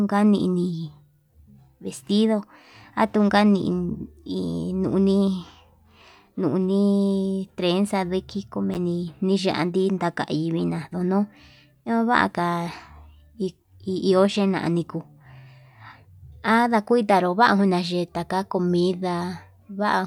nunka nini vestido atuka iin nuni, nduni trenza kudiki kumeni nichanka kadivina ndono iho vaka, hi iho chenani kuu andakuitaru vanguna yeta'a taka comida vajuna